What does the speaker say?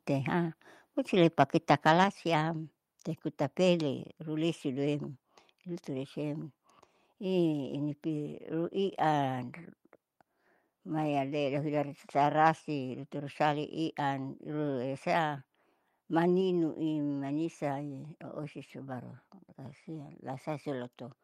santeha usele paketakalasiamtekutapele rulesiluem lutulesiem inipi rui'an maiyale'e lohilaratasarasi lutolusaliian ru sea maninu'i manisai oesubaru lasialasasuloto